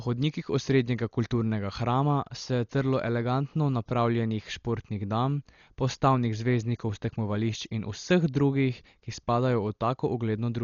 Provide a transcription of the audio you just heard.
hodnikih osrednjega kulturnega hrama se je trlo elegantno napravljenih športnih dam, postavnih zvezdnikov s tekmovališč in vseh drugih, ki spadajo v tako ugledno